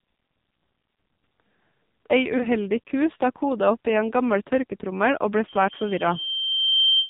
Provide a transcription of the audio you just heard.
Ei uheldig ku stakk hodet opp i en gammel tørketrommel og ble svært forvirra.